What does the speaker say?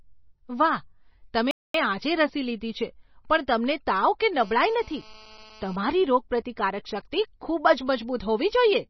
વાહ! તમે આજે રસી લીધી છે પણ તમને તાવ કે નબળાઈ નથી. તમારી રોગપ્રતિકારક શક્તિ ખૂબ જ મજબૂત હોવી જોઈએ!